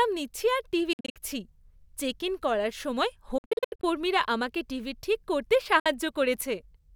নিচ্ছি আর টিভি দেখছি। চেক ইন করার সময় হোটেলের কর্মীরা আমাকে টিভি ঠিক করতে সাহায্য করেছে।